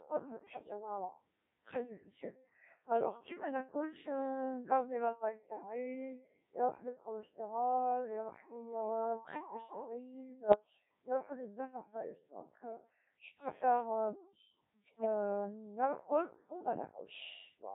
هاذي حاجه واعره بزاف واعره، كمنلكش نحافظ في شكلي، يروحلي كوليستيرول، يروحلي تريغليسيغيد، يروحولي بزاف عفايس، إذا نفضل نرقد و مانكلش هاذي هي.